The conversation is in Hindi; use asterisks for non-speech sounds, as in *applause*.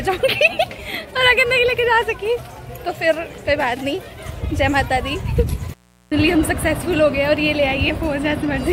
जाऊँगी *laughs* और अगर नहीं लेके जा सकी तो फिर कोई बात नहीं जय माता दी फाइनली हम सक्सेसफुल हो गए और ये ले आइए फ़ोन जैसे मर्जी